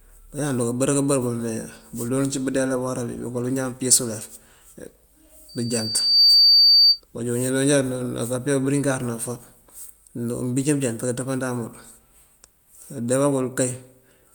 bañaan duka bërëkëëbër bël me búujoo cí báandeela báawárábí; bëënjant. Báanjon ajoojo náaka pëya bëëlíingar bëfa, nëënginj bëënjant kaantëmpaanmul. na eemba bël kay